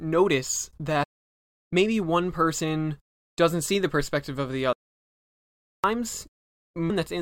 notice that maybe one person doesn't see the perspective of the other. times most that's in